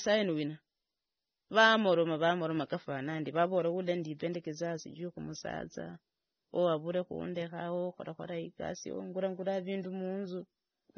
nyasaye ni wina vamoloma vamoloma gafanandi, vavola ndipe ndi kisasi shukhumusara ooh avulekhundeka ooh khorakhora igasi, ngure ngure vindu munzu,